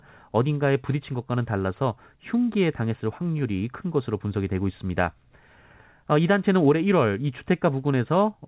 어딘가에 부딪힌 것과는 달라서 흉기에 당했을 확률이 큰 것으로 분석이 되고 있습니다. 어, 이 단체는 올해 1월 이 주택가 부근에서